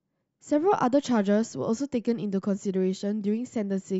several other charges were also taken into consideration during sentencing